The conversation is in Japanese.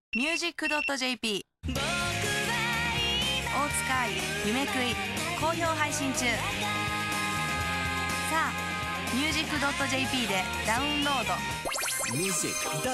music.jp 大塚愛夢食い好評配信中さあ music.jp でダウンロー